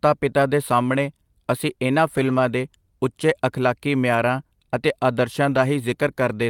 ਮਾਤਾ-ਪਿਤਾ ਦੇ ਸਾਹਮਣੇ ਅਸੀਂ ਇਹਨਾਂ ਫਿਲਮਾਂ ਦੇ ਉੱਚੇ ਅਖਲਾਕੀ ਮਿਆਰਾਂ ਅਤੇ ਆਦਰਸ਼ਾਂ ਦਾ ਹੀ ਜ਼ਿਕਰ ਕਰਦੇ